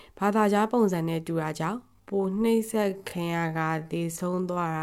ဘာသာကြားပုံစံနဲ့တူတာကြောင့်ပိုနှိပ်စက်ခံရကတေဆုံးသွားတ